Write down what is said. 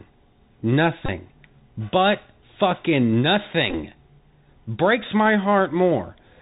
nothing, but fucking nothing breaks my heart more